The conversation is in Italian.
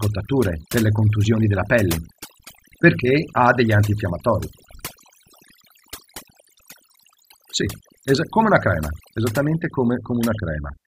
scottature, per le contusioni della pelle, perché ha degli antinfiammatori. Sì, esa- come una crema, esattamente come, come una crema.